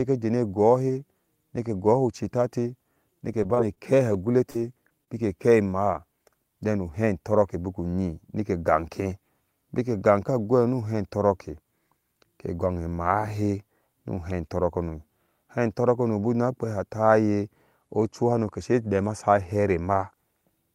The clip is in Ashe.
kɛ jene gohee nikɛ goh citath nike bane kɛhaa aguletɛ bake kɛ maah den uhei ŋtɔrɔk ke buku nyinikɛ gankɛ bikɛgankɛ gu hano nu hei ŋtorɔkrɛ kɛ gang e maahe nu hein ŋtorɔk hano hein ŋtorɔk hano bu na kpɛ ha taye ochu hana kɛsɛ sa demeahevɛ mma